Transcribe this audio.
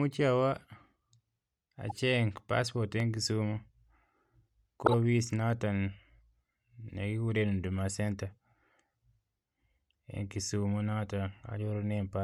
awo acheng [passport] eng Kisumu ko ofis notok nebo [huduma centre] ne anyorunen